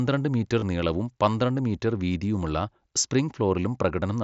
പന്ത്രണ്ട് മീറ്റർ നീളവും പന്ത്രണ്ട് മീറ്റർ വീതിയുമുള്ള സ്പ്രിംഗ് ഫ്ലോറിലും പ്രകടനം